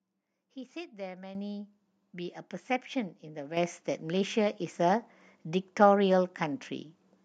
he said there many be a perception in the West that Malaysia is a dictatorial country